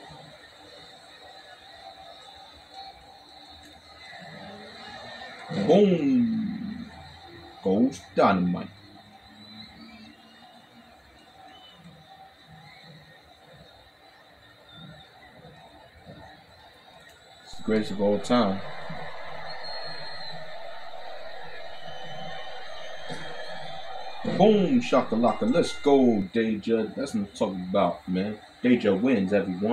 Boom! Goes dynamite. It's the greatest of all time. Boom, shakalaka. Let's go, Deja. That's what I'm talking about, man. Deja wins, everyone.